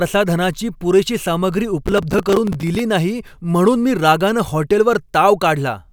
प्रसाधनाची पुरेशी सामग्री उपलब्ध करून दिली नाही म्हणून मी रागानं हॉटेलवर ताव काढला.